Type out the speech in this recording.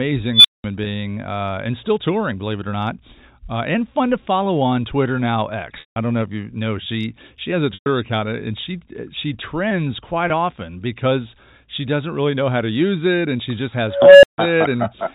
amazing human being uh, and still touring, believe it or not. Uh, and fun to follow on Twitter now X. don't know if you know she she has a Twitter account uh, and she uh, she trends quite often because she doesn't really know how to use it and she just has it and